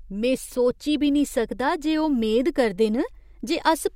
में सोची बी निं सकदा जे ओह् मेद करदे न जे अस